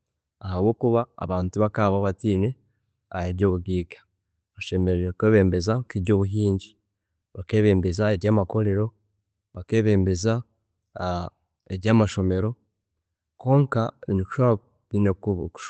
ahabwokuba abantu tibakaabaho bateine ebyobugaiga, bashemereire kwebembeza nkebyobuhingi, bakebembeza ebyamakorero, bakebembeza nkebyamashomero kwonka biine